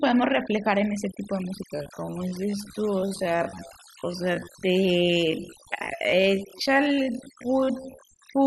podemos reflejar en ese tipo de música, como dices tú, o sea, o sea, te echa el pu-